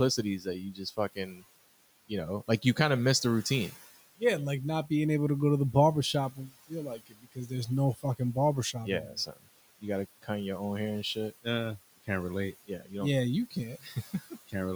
simplicities that you just fucking, you know, like you kind of miss the routine. Yeah, like not being able to go to the barbershop when you feel like it because there's no fucking barbershop. Yeah, anymore. son. You gotta cut your own hair and shit. Yeah, I can't relate. Yeah, you don't. Yeah, you can't. can't